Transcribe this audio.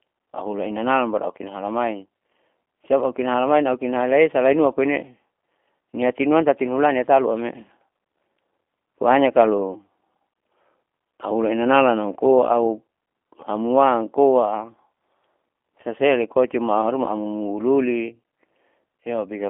auhula inanam baru aukina halamain siam aukina halamain aukina halaesa lainua koine'e niatin nuan tati hulani hatalo amne'e po hanya kalo auhula inanalan amkoa au hamwan koa sasele koa cuma auharuma amluli siobisa